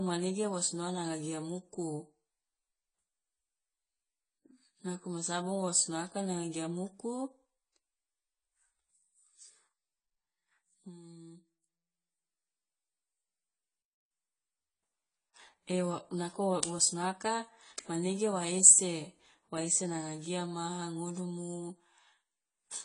manege wo sinoa nanga giamuku, nako ma sabun wo sinoaka nanga giamuku wa nako wo sinoaka manege wa ese, wa ese nanga giama ngudumu,